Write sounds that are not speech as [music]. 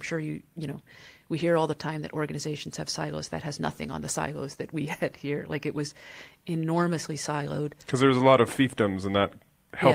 sure you you know we hear all the time that organizations have silos that has nothing on the silos that we [laughs] had here like it was enormously siloed because there was a lot of fiefdoms and that helped